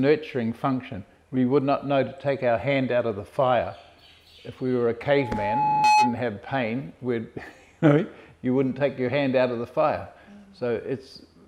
nurturing function. We would not know to take our hand out of the fire if we were a caveman we didn't have pain, we'd, you, know, you wouldn't take your hand out of the fire. So it's